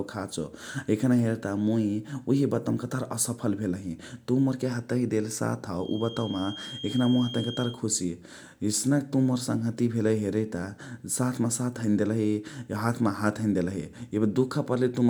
खाचो । यखना हेर्ता मुइ उहे बाटवा मा कतहार असफल भेलही । तुइ मोर क हतही देले साथ उव बाटवा मा यखना मुइ हतही कतहार खुशी । एस्नक तुइ मोर सङ्हतिया भेलही हेरही ता साथ मा साथ हैने देलही हाथ मा हाथ हैने देलही । यब दुख पर्ले तुइ